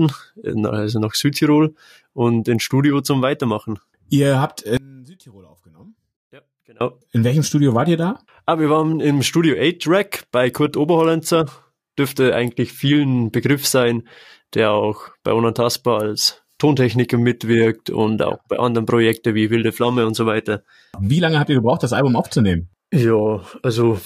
also nach Südtirol und ins Studio zum Weitermachen. Ihr habt in Südtirol aufgenommen? Ja, genau. In welchem Studio wart ihr da? Ah, wir waren im Studio 8 Rack bei Kurt Oberhollenzer. Dürfte eigentlich vielen Begriff sein, der auch bei Unantastbar als Tontechniker mitwirkt und auch bei anderen Projekten wie Wilde Flamme und so weiter. Wie lange habt ihr gebraucht, das Album aufzunehmen? Ja, also